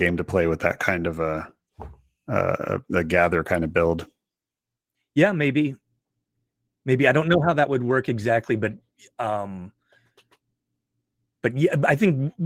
game to play with that kind of a, uh, a, a gather kind of build. Yeah, maybe maybe I don't know how that would work exactly, but um, but yeah, I think